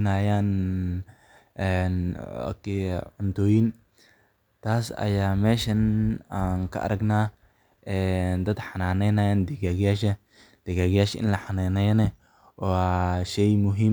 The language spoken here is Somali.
siinaya cuntooyin. Taas ayaan meeshaan ka aragnaa. Dadka xanaaneynaya digaagyada, digaagyada in la xanaaneeyo waa shay muhiim